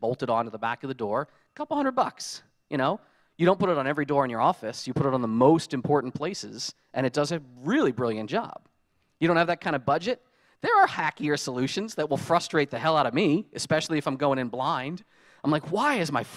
bolted onto the back of the door. A couple hundred bucks, you know? You don't put it on every door in your office, you put it on the most important places, and it does a really brilliant job. You don't have that kind of budget. There are hackier solutions that will frustrate the hell out of me, especially if I'm going in blind. I'm like, why is my frick?